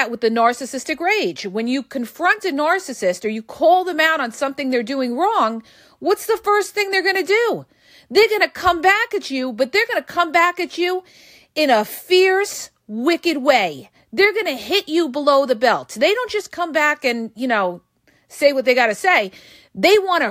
with the narcissistic rage when you confront a narcissist or you call them out on something they're doing wrong what's the first thing they're going to do they're going to come back at you but they're going to come back at you in a fierce wicked way they're going to hit you below the belt they don't just come back and you know say what they got to say. They want to